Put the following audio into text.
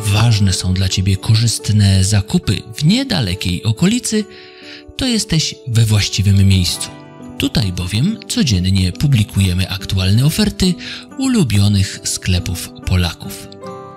ważne są dla Ciebie korzystne zakupy w niedalekiej okolicy, to jesteś we właściwym miejscu. Tutaj bowiem codziennie publikujemy aktualne oferty ulubionych sklepów Polaków.